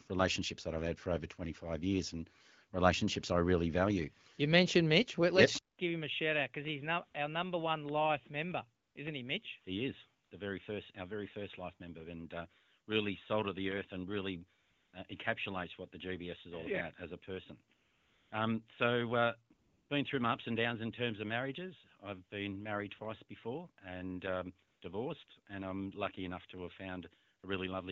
relationships that I've had for over 25 years and relationships I really value. You mentioned Mitch. let's yep. just give him a shout out because he's no, our number one life member, isn't he, Mitch? He is the very first, our very first life member, and uh, really soul to the earth and really uh, encapsulates what the GBS is all yeah. about as a person. Um, so uh, been through my ups and downs in terms of marriages. I've been married twice before and um, divorced, and I'm lucky enough to have found a really lovely